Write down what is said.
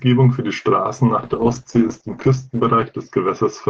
für Straßen nach der Ostsee ist im Küstenbereich des Gewässers